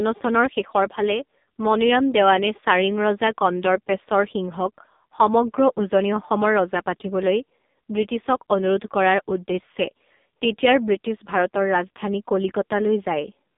চনৰ শেষৰফালে মণিৰাম দেৱানে চাৰিংৰজা কন্দৰ্পেশ্বৰ সিংহক সমগ্ৰ উজনি অসমৰ ৰজা পাতিবলৈ ব্ৰিটিছক অনুৰোধ কৰাৰ ঊদ্দশ্যে তেতিয়াৰ ব্ৰিটিছ ভাৰতৰ ৰাজধানী কলিকতালৈ যায়।